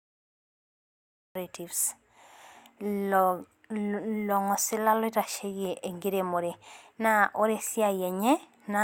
corpratives ILO ngosila loitasheki enkiremore. Naa ore esidai enye